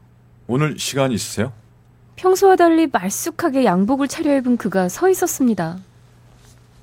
오늘 시간 있으세요? 평소와 달리 말쑥하게 양복을 차려입은 그가 서 있었습니다.